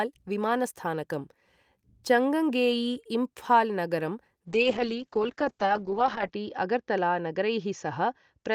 विमानस्थानकं, चङ्गङ्गेई, इम्फाल् नगरं देहली कोलकाता गुवाहाटी अगरतला नगरैः सह